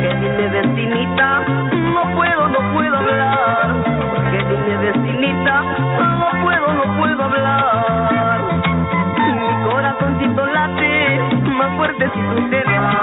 no puedo, no puedo hablar. Mi corazoncito late más fuerte si tú te vas.